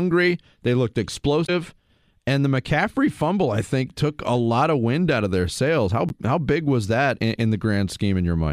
hungry, they looked explosive. And the McCaffrey fumble, I think, took a lot of wind out of their sails. How how big was that in, in the grand scheme in your mind?